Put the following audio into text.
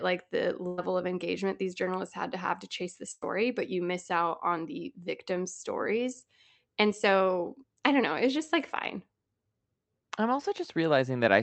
like the level of engagement these journalists had to have to chase the story, but you miss out on the victims' stories. And so I don't know, it was just like fine. I'm also just realizing that I